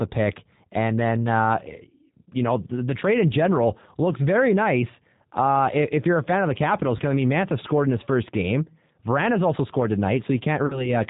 a pick. And then, uh, you know, the, the, trade in general looks very nice uh, if, if, you're a fan of the Capitals, because I mean, Mantha scored in his first game. Vrana's also scored tonight, so you can't uh,